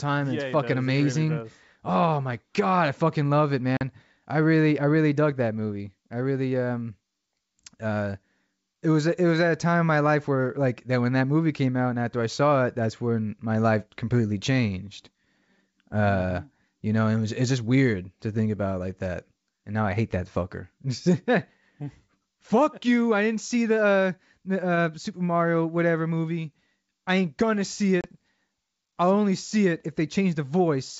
time. And yeah, it's fucking does. amazing. Really oh my god, I fucking love it, man. I really, I really dug that movie. I really, um, uh, it was it was at a time in my life where like that when that movie came out and after I saw it, that's when my life completely changed. Uh, mm-hmm. You know, it was, it's just weird to think about like that. And now I hate that fucker. Fuck you! I didn't see the, uh, the uh, Super Mario whatever movie. I ain't gonna see it. I'll only see it if they change the voice